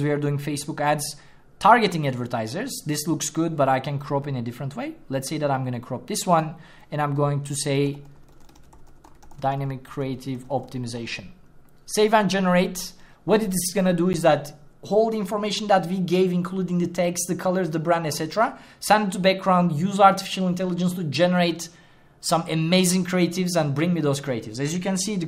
we are doing Facebook ads targeting advertisers. This looks good, but I can crop in a different way. Let's say that I'm gonna crop this one and I'm going to say dynamic creative optimization. Save and generate. What it is gonna do is that the information that we gave, including the text, the colors, the brand, etc. Send it to background, use artificial intelligence to generate some amazing creatives and bring me those creatives. As you can see, the